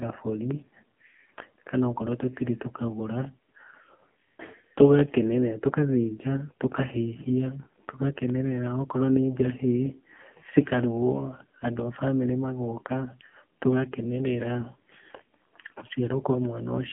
gabũri kana okorwo tũtirĩ tũkagũra, tũgakenerera, tũgathĩnja tũhahĩhia tũgakenerera okorwo nĩ njahĩ cikarugũo andũ a bamĩrĩ magoka, tũgakenerera gũciarwo kwa mwana